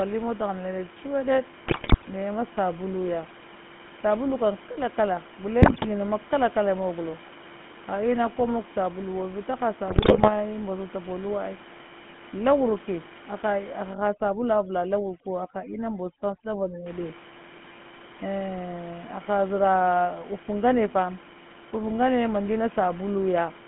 li motaha ndanede chuwede nedema sabuluya sabulu kam kala kala gullen thinini ma kalakale mu golo hainna kollowo mug sabuluwo vita ha sabuluwma mbazuta bollowo ai lah warrki ha sabulu avva lang warkuwo aha ena mbozo hamg shadava ndanede aha zaraha uttu ngameffa uffu nganede mindina sabuluya